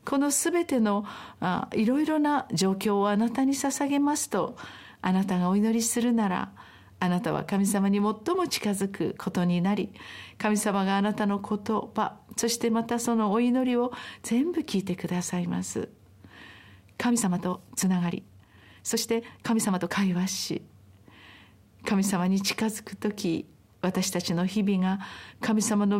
この全てのあいろいろな状況をあなたに捧げますとあなたがお祈りするならあなたは神様に最も近づくことになり神様があなたの言葉そしてまたそのお祈りを全部聞いてくださいます神様とつながりそして神様と会話し神様に近づく時私たちの日々が神様の